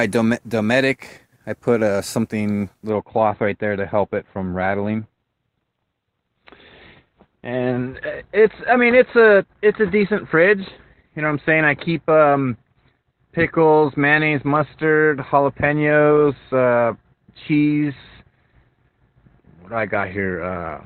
Dometic. I put a uh, something little cloth right there to help it from rattling and uh, it's I mean it's a it's a decent fridge. You know what I'm saying? I keep um, pickles, mayonnaise, mustard, jalapenos, uh, cheese. What do I got here? Uh,